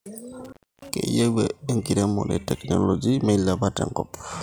keyau enkiremore technology meilepa tenkop